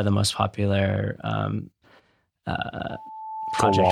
the most popular um, uh, project Gowalla?